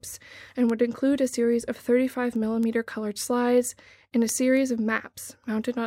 and would include a series of 35 millimeter colored slides and a series of maps mounted on